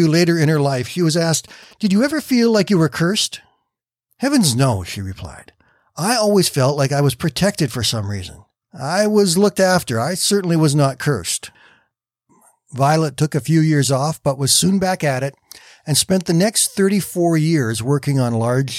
later in her life, she was asked, Did you ever feel like you were cursed? Heavens no, she replied. I always felt like I was protected for some reason. I was looked after. I certainly was not cursed. Violet took a few years off, but was soon back at it and spent the next 34 years working on large